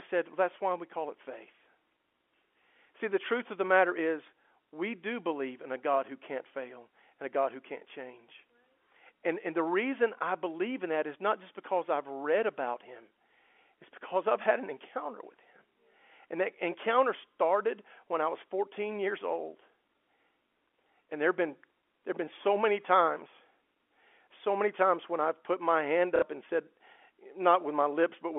said, well, that's why we call it faith. See, the truth of the matter is, we do believe in a God who can't fail and a God who can't change. And, and the reason I believe in that is not just because I've read about him, it's because I've had an encounter with him. And that encounter started when I was 14 years old. And there have been, there have been so many times, so many times when I've put my hand up and said, not with my lips, but